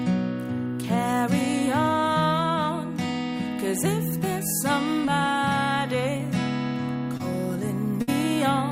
carry on. Cause if there's somebody calling me on,